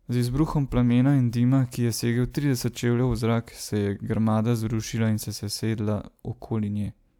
Z izbruhom plamena in dima, ki je segel trideset čevljev v zrak, se je grmada zrušila in se sesedla okoli nje.